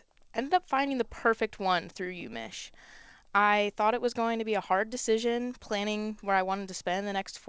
ended up finding the perfect one through UMich. I thought it was going to be a hard decision planning where I wanted to spend the next four